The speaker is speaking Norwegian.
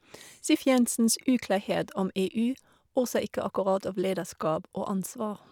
Siv Jensens uklarhet om EU oser ikke akkurat av lederskap og ansvar.